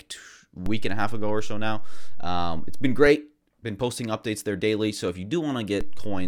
two, week and a half ago or so now. Um, it's been great. Been posting updates there daily. So if you do want to get coins